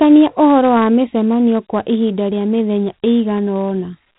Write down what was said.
ũhoro wa mĩcemanio kwa ihinda rĩa mĩthenya ĩigana ũna